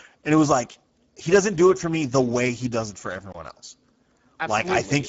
And it was like he doesn't do it for me the way he does it for everyone else. Absolutely. Like I think